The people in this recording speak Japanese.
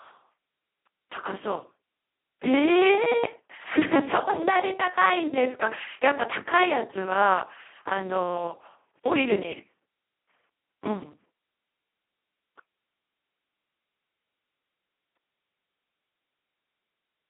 高そう。ええー、そんなに高いんですかやっぱ高いやつは、あの、オイルにうん。